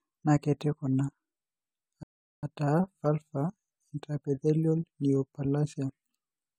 na ketii kuna:ataa vulvar intraepithelial neoplasia